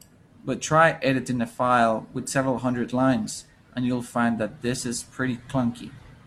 But try editing a file with several hundred lines, and you'll find that this is pretty clunky.